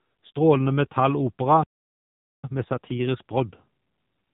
Strålende metal-opera med satirisk brodd!